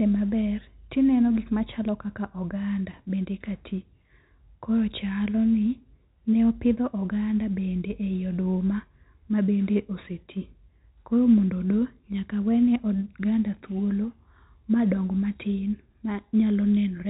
maber, tineno gik machalo kaka oganda bende ka ti . Koro chalo ni ne opidho oganda bende ei oduma mabende oseti. Koro mondo odo, nyaka wene oganda thuolo madong matin ma nyalo nenore